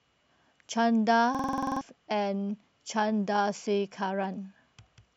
Chanda Dev and Chandrasekaran